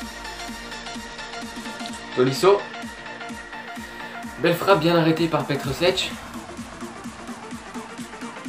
Tolisso. Belle frappe bien arrêtée par Petrosec.